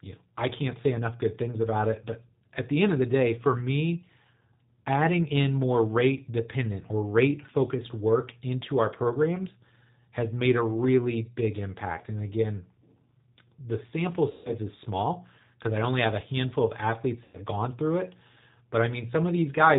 you know, I can't say enough good things about it, but at the end of the day, for me, adding in more rate dependent or rate focused work into our programs has made a really big impact. And again, the sample size is small because I only have a handful of athletes have gone through it. But I mean, some of these guys